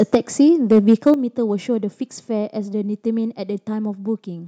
a taxi the vehicle meter will show the fixed fare as the determined at the time of booking